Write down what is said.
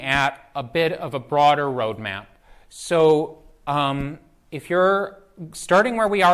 at a bit of a broader roadmap. So um, if you're starting where we are